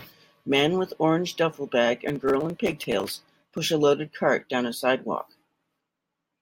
Man with orange duffel bag and girl in pigtails push a loaded cart down a sidewalk.